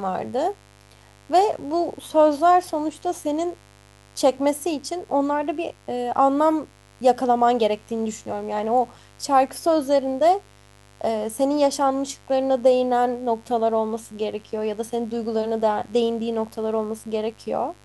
vardı. Ve bu sözler sonuçta senin çekmesi için onlarda bir e, anlam yakalaman gerektiğini düşünüyorum. Yani o şarkı sözlerinde e, senin yaşanmışlıklarına değinen noktalar olması gerekiyor ya da senin duygularına da değindiği noktalar olması gerekiyor.